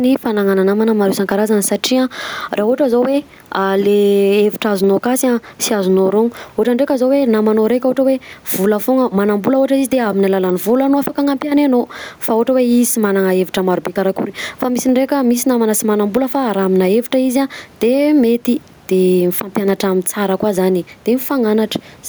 ny fanagnana namana maro isan-karazany satria raha ohatra zao hoe a le hevitra azonao akasy a sy azonao arogno ohatra ndraika zao namanao raika ohatra hoe vola foagna, manam-bola ohatra izy de amin'alalany vola no afaka anampiany anao fa ohatra hoe izy sy manana hevitra maro be karakory fa misy ndreka misy namana sy manam-bola fa raha amina hevitra izy a de mety de mifampianatra amin'ny sara koa zany de mifagnanatra